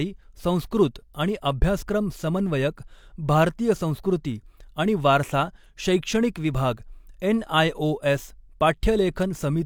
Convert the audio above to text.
संस्कृत आणि अभ्यासक्रम समन्वयक भारतीय संस्कृती आणि वारसा शैक्षणिक विभाग एनआयओ एस पाठयलेखन समिती